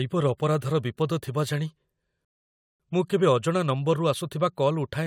cyber ଅପରାଧର ବିପଦ ଥିବା ଜାଣି ମୁଁ କେବେ ଅଜଣା ନମ୍ବରରୁ ଆସୁଥିବା କଲ୍ ଉଠାଏ